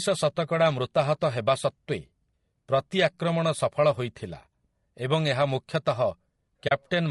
ଶତକଡ଼ା ମୃତାହତ ହେବା ସତ୍ତ୍ୱେ, ପ୍ରତିଆକ୍ରମଣ ସଫଳ ହୋଇଥିଲା ଏବଂ ଏହା ମୁଖ୍ୟତଃ କ୍ୟାପଟେନ୍